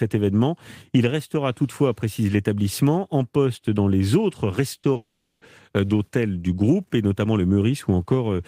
cet événement. Il restera toutefois, précise l'établissement, en poste dans les autres restaurants euh, d'hôtels du groupe, et notamment le Meurice ou encore euh,